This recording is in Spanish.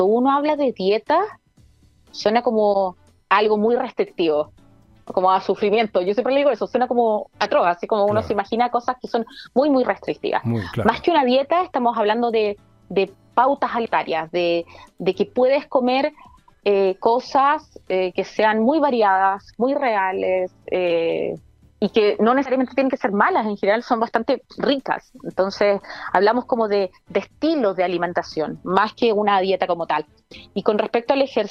uno habla de dieta, suena como algo muy restrictivo, como a sufrimiento. Yo siempre le digo eso, suena como a droga así como uno se imagina cosas que son muy, muy restrictivas. Más que una dieta, estamos hablando de, de pautas alimentarias, de, que puedes comer eh, cosas eh, que sean muy variadas, muy reales eh, y que no necesariamente tienen que ser malas, en general son bastante ricas. Entonces hablamos como de, estilos de alimentación, más que una dieta como tal. Y con respecto al